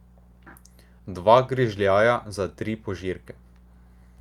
Dva grižljaja za tri požirke.